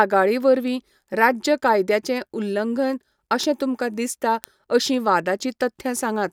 कागाळी वरवीं, राज्य कायद्याचें उल्लंघन अशें तुमकां दिसता अशीं वादाचीं तथ्यां सांगात.